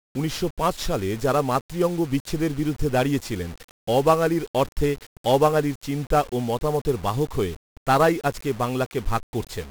উনিশশো পাঁচ সালে যারা মাতৃঅঙ্গ বিচ্ছেদের বিরুদ্ধে দাঁড়িয়েছিলেন, অবাঙালির অর্থে, অবাঙালির চিন্তা ও মতামতের বাহক হয়ে, তারাই আজকে বাংলাকে ভাগ করছেন